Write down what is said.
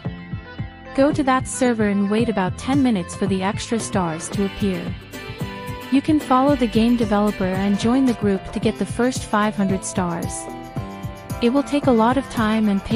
Go to that server and wait about 10 minutes for the extra stars to appear. You can follow the game developer and join the group to get the first 500 stars. It will take a lot of time and